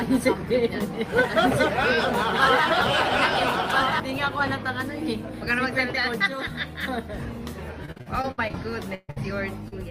bata pa akong tignan. Bata yung sabihin. Hindi nga ako alat ang ano eh. Huwag ka na magsalita. Ano. oh my goodness, you're too